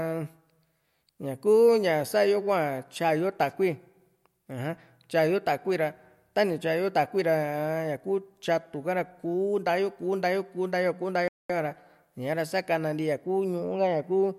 ñaa ku ña sa´yo kua tyayo takui aja tyayo takuira tani tyayo takuira ñaa ñaku tyatu ka ra kuu nta´a yo kuu nta´a yo kunta´yo a ra ñaa´ra sakana ntii ña ku ñuu ka ñaku